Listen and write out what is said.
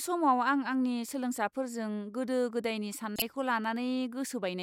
समाव, आं आंनि सोलोंसाफोरजों गोदो गोदायनि साननायखौ लानानै गोसो बायनायसै।